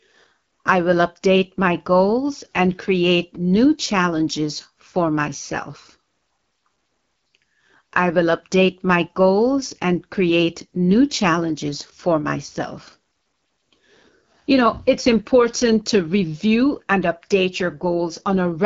I will update my goals and create new challenges for myself. I will update my goals and create new challenges for myself. You know, it's important to review and update your goals on a